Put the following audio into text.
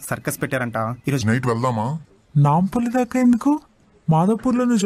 circus పెట్టారంట ఈరోజు night వెళ్దామా నాంపల్లి దాకా ఎందుకు మాధవపూర్లో నువ్వు